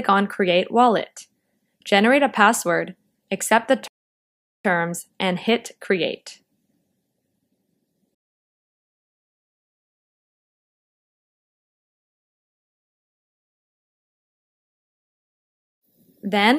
on Create Wallet. Generate a password, accept the terms, and hit Create. Then